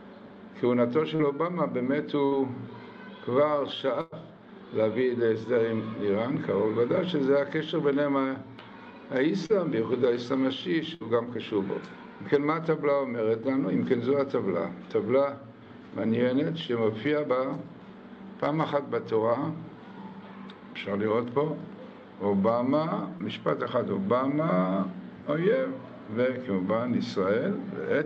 כהונתו של אובמה באמת הוא כבר שאף להביא להסדר עם איראן, קרוב ודאי שזה הקשר ביניהם האיסלאם, בייחוד האיסלאם השיעי, שהוא גם קשור בו. אם כן, מה הטבלה אומרת לנו? אם כן, זו הטבלה. טבלה מעניינת שמופיעה בה פעם אחת בתורה, אפשר לראות פה, אובמה, משפט אחד, אובמה אויב, וכמובן ישראל, ואת